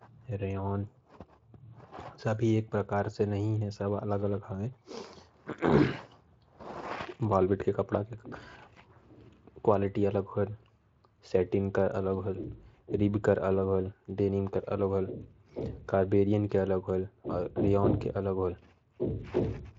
अलग प्रकार होयल और अलग अलग काम में इस्तेमाल आयल।